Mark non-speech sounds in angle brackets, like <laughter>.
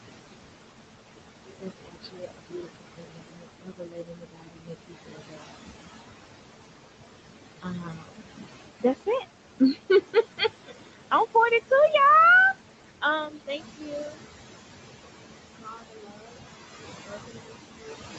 That's actually a beautiful thing. And don't ever let anybody make you feel bad for that. Um, that's it. <laughs> I'm 42, y'all. Um, thank you for all the love, uh, birthday wishes.